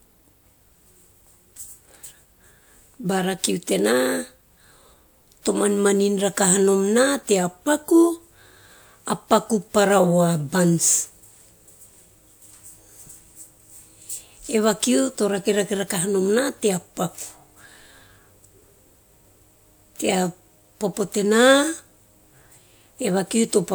Bara kiu tena to manmanin rakaha nom na tea paku, a paku parawa buns, eve a kiu to rakerake rakaha nom na tea paku. Tea popo tena eva kiu to